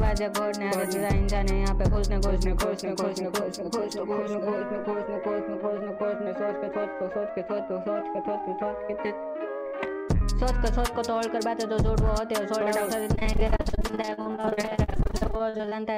was खुश ने खुश ने खुश ने यहाँ पे खुश ने खुश ने खुश ने खुश ने खुश ने खुश ने खुश ने खुश ने खुश ने खुश ने खुश ने खुश ने ने खुश ने खुश ने खुश ने खुश ने खुश ने खुश ने के सोच को सोच को तोड़ कर बातें जो तो झूठ वो होते हो सोल्ड आउट इतना है गहरा सब बनता है गूंगा और गहरा कुछ है वो जो जानता है